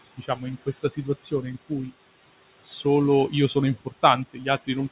diciamo, in questa situazione in cui solo io sono importante, gli altri non